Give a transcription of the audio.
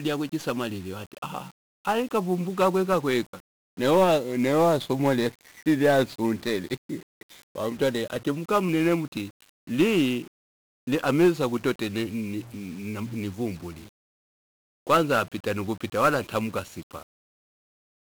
lilya lyakwe chisama mkolwe wati ali ali kavumbu kweka kweka kaa, nawe wasomola ilya nsunte lii ati mkamnene mti hi amiza akutote ni vumbu hii kwanza apita nukupita wala ntamkasi paa,